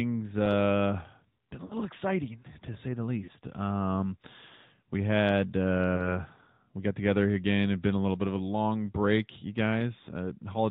things uh been a little exciting to say the least. Um we had uh we got together again. It's been a little bit of a long break, you guys. Uh, holidays